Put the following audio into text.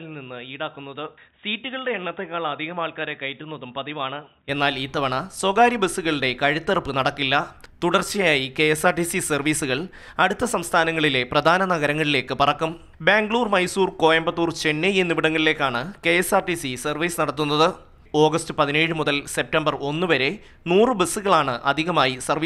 നിന്ന് ഈടാക്കുന്നത് സീറ്റുകളുടെ എണ്ണത്തേക്കാൾ അധികം ആൾക്കാരെ കയറ്റുന്നതും പതിവാണ് എന്നാൽ ഇത്തവണ സ്വകാര്യ ബസ്സുകളുടെ കഴുത്തറപ്പ് നടക്കില്ല തുടർച്ചയായി K S R T C സർവീസുകൾ അടുത്ത സംസ്ഥാനങ്ങളിലെ പ്രധാന നഗരങ്ങളിലേക്ക് പറക്കും ബാംഗ്ലൂർ മൈസൂർ കോയമ്പത്തൂർ ചെന്നൈ എന്നിവിടങ്ങളിലേക്കാണ് K S R T C service നടത്തുന്നത് ഓഗസ്റ്റ് പതിനേഴ് മുതൽ സെപ്റ്റംബർ ഒന്ന് വരെ നൂറ് ബസ്സുകളാണ് അധികമായി സർവീസ്